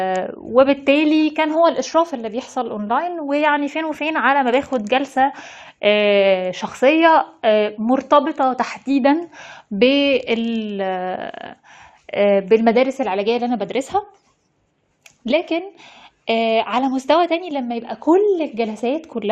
وبالتالي كان هو الاشراف اللي بيحصل اونلاين ويعني فين وفين على ما باخد جلسه آه شخصيه آه مرتبطه تحديدا آه بالمدارس العلاجيه اللي انا بدرسها لكن آه آه على مستوى تاني لما يبقى كل الجلسات كلها